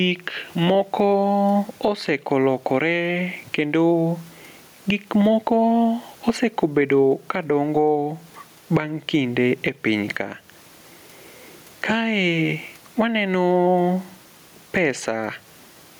Gik moko osekolokore kendo gik moko oseko bedo kadongo e piny ka. Kae waneno pesa,